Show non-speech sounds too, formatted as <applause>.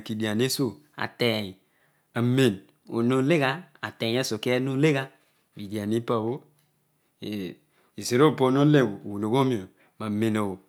kedio tesuo ateny asokia olo mo legha midian ipabho <hesitation> ezira obonolebho uloghonlo anehobho